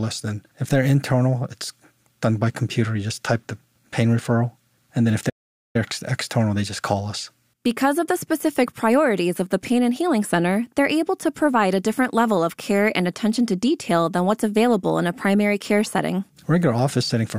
And if they're internal, it's done by computer. You just type the pain referral. And then if they're ex- external, they just call us. Because of the specific priorities of the Pain and Healing Center, they're able to provide a different level of care and attention to detail than what's available in a primary care setting. Regular office setting for